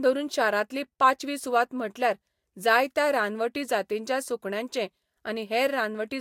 धरून शारांतली पाचवी सुवात म्हटल्यार जायत्या रानवटी जातींच्या सुकण्यांचें आनी हेर रानवटी